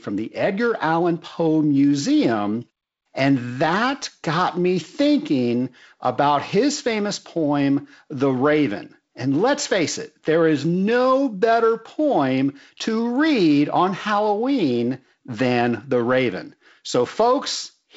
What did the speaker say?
from the Edgar Allan Poe Museum and that got me thinking about his famous poem, The Raven. And let's face it, there is no better poem to read on Halloween than The Raven. So, folks,